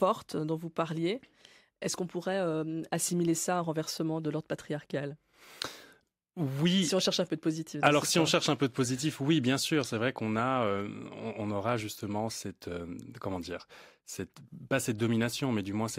fortes dont vous parliez, est-ce qu'on pourrait euh, assimiler ça à un renversement de l'ordre patriarcal oui. Si on cherche un peu de positif. Alors si on cherche un peu de positif, oui, bien sûr, c'est vrai qu'on a, euh, aura justement cette, comment dire, pas cette domination, mais du moins cette